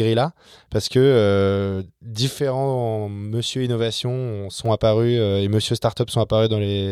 grille-là, parce que différents Monsieur Innovation sont apparus et Monsieur Startup sont apparus dans les,